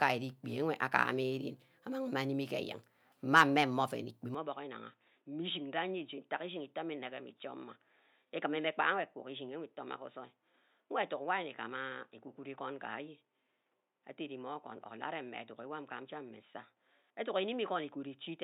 ugagari ikpi wor enwe agama gee re amag mme animi gee eyen mmen mme gee oven ikpi mme obug inaghe, mme ishin gbang nne ije ntagha ishineh ntagha ameh ije isay amah itoma, igumi mmeh guw ishineh itoma gee ojoi wor edug wor arigamah igu-guru igon ga ayeah aderemeh gaa ogan ereme edunk nwami igam je anah isah educk inimi igon igod echi